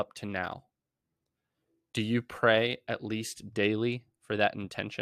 up to now? Do you pray at least daily for that intention?